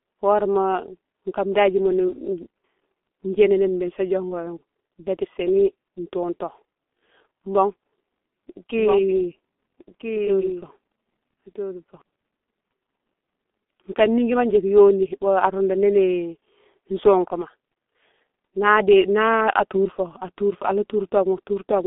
horéma kan dadjimoune djini ni béne sa diongo bété sini touto. Bon ki atodou fo ka niguima djike yoni wo a roundouni ni soutouma na déye na tourfo atourfo, ala toure togouma, toure togouma,